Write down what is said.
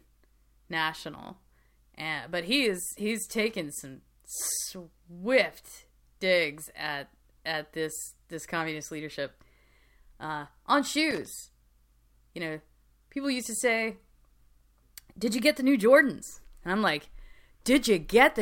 national, and, uh, but he is he's taken some swift digs at at this this communist leadership uh, on shoes you know, people used to say, Did you get the new Jordans? And I'm like, Did you get the